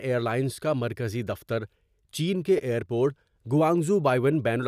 airlines کا مرکزی دفتر چین کے ائیر پورٹ، گوانگژو بایئون بین